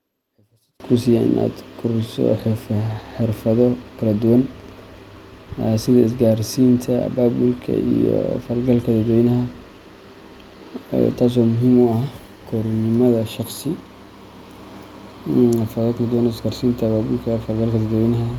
waxay fursad kuu siiyaan in aad kobciso xirfado kala duwan sida isgaarsiinta, abaabulka, iyo la falgalka dadweynaha, taas oo muhiim u ah korriimadaada